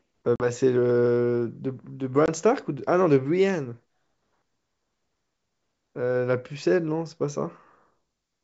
euh, c'est le. De, de Bran Stark ou de... Ah non, de Brienne. Euh, la pucelle, non, c'est pas ça.